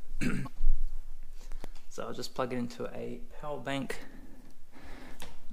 So I'll just plug it into a power bank